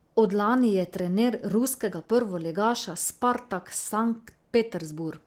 Od lani je trener ruskega prvoligaša Spartak Sankt Petersburg.